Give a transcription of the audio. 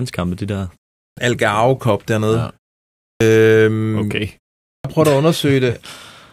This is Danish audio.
landskampe, det der. Algarve Cup dernede. Øhm, okay. prøver at undersøge det.